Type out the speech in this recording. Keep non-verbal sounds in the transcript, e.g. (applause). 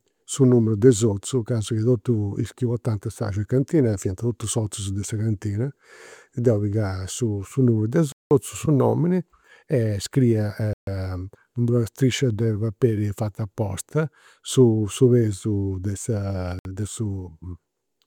su numeru de sozu, ca gasi totus is chi portant (unintelligible) a cantina fiant totus sozus de sa cantina e deu pigà su (hesitation) su numeru de sozu, su nomini e scriia in d'una striscia de paperi fata aposta, su su pesu de sa (hesitation) de su